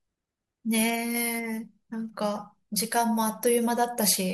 ねえ、なんか、時間もあっという間だったし、